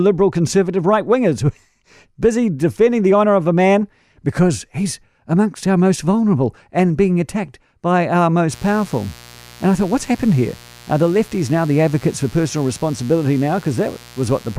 neoliberal conservative right wingers busy defending the honour of a man because he's amongst our most vulnerable and being attacked by our most powerful. And I thought, what's happened here? Are uh, the lefties now the advocates for personal responsibility now? Because that was what the